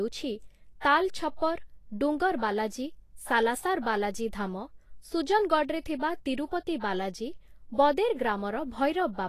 ହେଉଛି ତାଲ୍ ଛପର୍, ଡୁଙ୍ଗର ବାଲାଜୀ, ସାଲାସାର ବାଲାଜୀ ଧାମ, ସୁଜନଗଡ଼଼ରେ ଥିବା ତିରୁପତି ବାଲାଜୀ, ବଦେର ଗ୍ରାମର ଭୈରବ